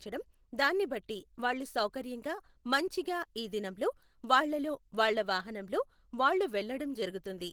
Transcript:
దాన్ని బట్టి వాళ్ళు సౌకర్యంగా మంచిగా ఈ దినంలో వాళ్లలో వాళ్ళ వాహనంలో వాళ్ళు వెళ్ళడం జరుగుతుంది